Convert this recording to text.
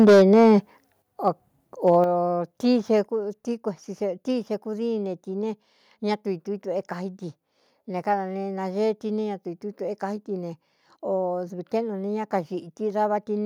n etetí si etíi se kudíin ne tī ne ña tuituituꞌé kaí ti ne káda ne nagee ti ne ñatɨi tui tuꞌé kaí ti ne o dɨvi téꞌnu ne ñá kaxīti dava ti